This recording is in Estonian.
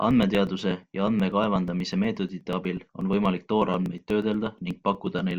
Andmeteaduse ja andmekaevandamise meetodite abil on võimalik toorandmeid töödelda ning pakkuda